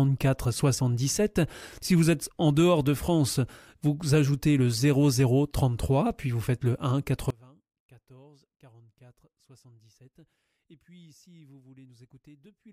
44 77. Si vous êtes en dehors de France, vous ajoutez le 00 33, puis vous faites le 1 80